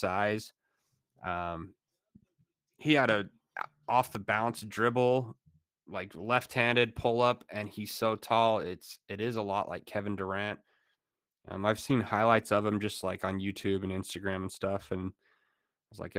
size, um, he had a off the bounce dribble, like left-handed pull up, and he's so tall. It's it is a lot like Kevin Durant. Um, I've seen highlights of him just like on YouTube and Instagram and stuff, and I was like,